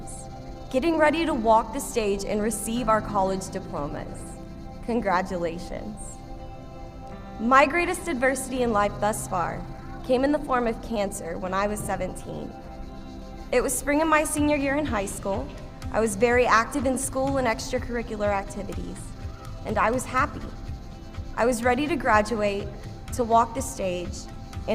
getting ready to walk the stage and receive our college diplomas. Congratulations. My greatest adversity in life thus far came in the form of cancer when I was 17. It was spring of my senior year in high school. I was very active in school and extracurricular activities, and I was happy. I was ready to graduate, to walk the stage, and